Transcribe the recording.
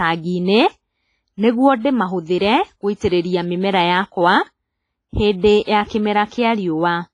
matangi-inĩ nĩguo ndĩmahũthĩre gũitĩrĩria mĩmera yakwa, hĩndĩ ya kĩmera kĩa riũa.